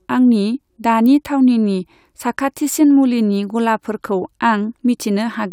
आंनि दानि थावनिनि साखाथिसिन मुलिनि गलाफोरखौ आं मिथिनो